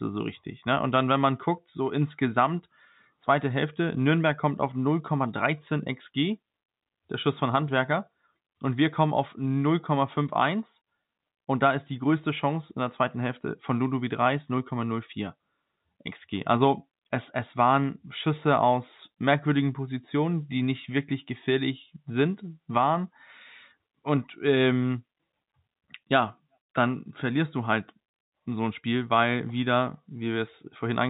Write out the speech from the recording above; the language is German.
so richtig. Ne? Und dann, wenn man guckt, so insgesamt, zweite Hälfte, Nürnberg kommt auf 0,13 XG, der Schuss von Handwerker, und wir kommen auf 0,51 und da ist die größte Chance in der zweiten Hälfte von Ludovic Reis 0,04. XG. Also es, es waren Schüsse aus merkwürdigen Positionen, die nicht wirklich gefährlich sind, waren. Und ähm, ja, dann verlierst du halt so ein Spiel, weil wieder, wie wir es vorhin